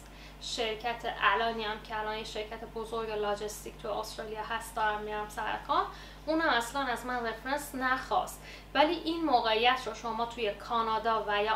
شرکت الانی هم که الان شرکت بزرگ لاجستیک تو استرالیا هست دارم میرم سر کار اونم اصلا از من رفرنس نخواست ولی این موقعیت رو شما توی کانادا و یا